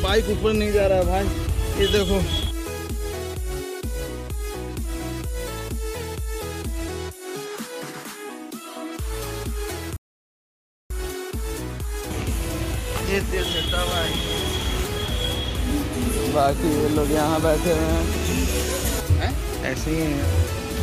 bike ऊपर नहीं जा रहा है भाई ये देखो बाकी ये लोग यहाँ बैठे हैं ऐसे ही हैं